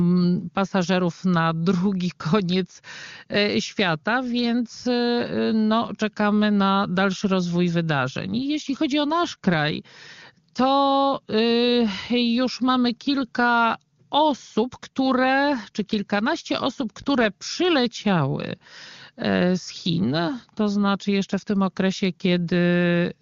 pasażerów na drugi koniec świata, więc no, czekamy na dalszy rozwój wydarzeń. I jeśli chodzi o nasz kraj, to Y, już mamy kilka osób, które, czy kilkanaście osób, które przyleciały y, z Chin, to znaczy jeszcze w tym okresie, kiedy y,